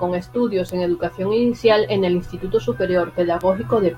con estudios en Educación Inicial en el Instituto Superior Pedagógico de